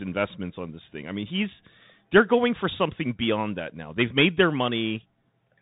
investments on this thing. I mean, he's, they're going for something beyond that now. They've made their money,